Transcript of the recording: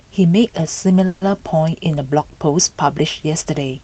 he made A similar point in A blog post published yesterday